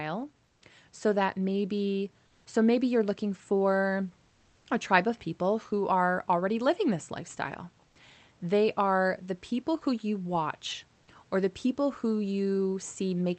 so that maybe so maybe you're looking for a tribe of people who are already living this lifestyle. They are the people who you watch or the people who you see making